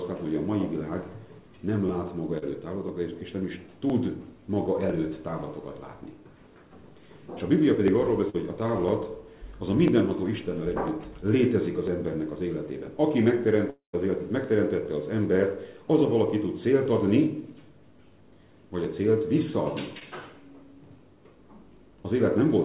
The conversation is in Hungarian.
azt látom, hogy a mai világ nem lát maga előtt távlatokat, és, és nem is tud maga előtt távlatokat látni. És a Biblia pedig arról beszél, hogy a távlat az a mindenható Istennel együtt létezik az embernek az életében. Aki megteremtette az életet, megteremtette az embert, az a valaki tud célt adni, vagy a célt visszaadni. Az élet nem volt